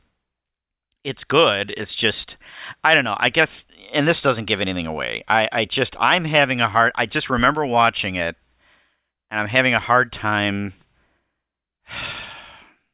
it's good. It's just I don't know. I guess and this doesn't give anything away. I I just I'm having a hard I just remember watching it and I'm having a hard time